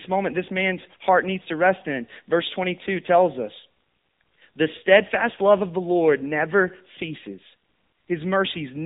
moment this man's heart needs to rest in? Verse 22 tells us the steadfast love of the Lord never ceases, his mercies